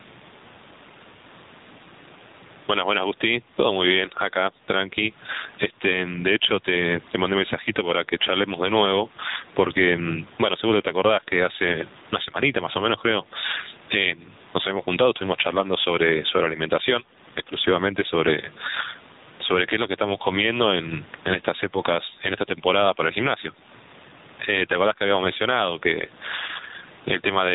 Buenas, buenas, Gusti. Todo muy bien, acá, tranqui. Este, mm, de hecho, te, te mandé un mensajito para que charlemos de nuevo, porque, mm, bueno, seguro te acordás que hace una semanita más o menos, creo, eh, nos habíamos juntado, estuvimos charlando sobre, sobre alimentación, exclusivamente sobre, sobre qué es lo que estamos comiendo en, en estas épocas, en esta temporada para el gimnasio. Eh, ¿te acordás que habíamos mencionado que el tema de